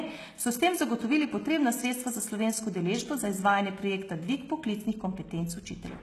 so s tem zagotovili potrebna sredstva za slovensko udeležbo za izvajanje projekta Dvig poklicnih kompetenc učiteljev.